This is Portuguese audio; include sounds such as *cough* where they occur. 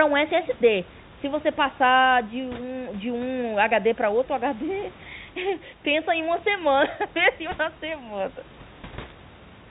um SSD. Se você passar de um, de um HD para outro HD, *laughs* pensa em uma semana. *laughs* Pensa em uma semana.